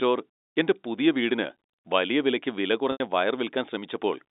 store എന്റെ പുതിയ വീടിന് വലിയ വിലയ്ക്ക് വിലകുറഞ്ഞ വയർ വിൽക്കാൻ ശ്രമിച്ചപ്പോൾ